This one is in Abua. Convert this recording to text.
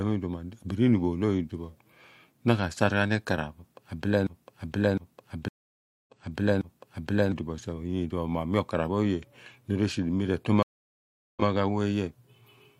idoun a birini oloor idipho. emi okarap pho oye idiedighibo̱ mira toma ghan we mo odighi